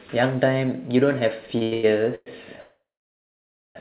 young time you don't have fears